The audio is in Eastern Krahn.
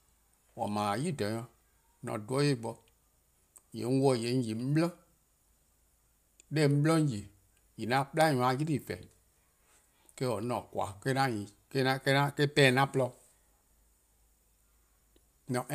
:or no-a nyor-klaba 'an 'dhu-or 'yli-eh bo. :yeh 'on 'wluh-a 'o :yee' 'on yi 'on 'bli. 'Nor 'on 'bli 'on yi-a :yee' 'an tba nyor+-a 'tiei:, eh-: no 'an :koan: 'an no, eh-: 'pehn-dih 'an :porluh-dih, 'on se